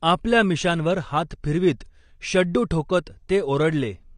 आपल्या मिशांवर हात फिरवीत, शड्डू ठोकत ते ओरडले.